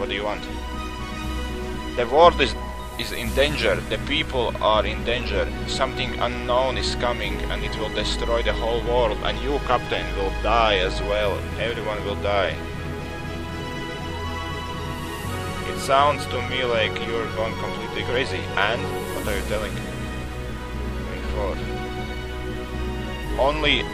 what do you want? The world is, is in danger, the people are in danger, something unknown is coming and it will destroy the whole world and you, Captain, will die as well, everyone will die. It sounds to me like you're gone completely crazy, and what are you telling me? Only